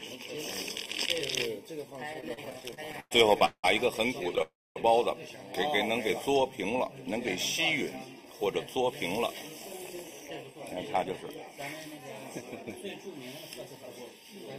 这个这个方最后把一个很鼓的包子，给给能给嘬平了，能给吸匀或者嘬平了，你看它就是。咱们那个最著名的特色吃，咱